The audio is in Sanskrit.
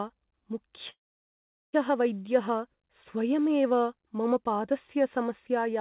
मुख्यः वैद्यः स्वयमेव मम पादस्य समस्यायाः